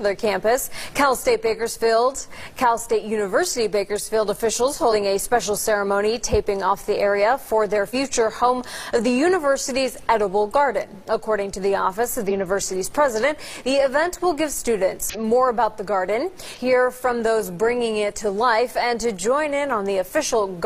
their campus. Cal State Bakersfield, Cal State University Bakersfield officials holding a special ceremony taping off the area for their future home of the university's edible garden. According to the office of the university's president, the event will give students, faculty, and staff a chance to learn more about the garden, hear from those bringing it to life, and to join in on the official